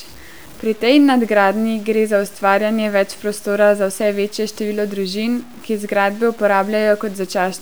'Pri tej nadgradnji gre za ustvarjanje več prostora za vse večje število družin, ki zgradbe uporabljajo kot začasno